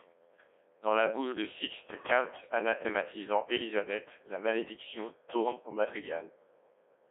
Dans la bouche de Sixte-Quint anathématisant Élisabeth, la malédiction tourne au madrigal.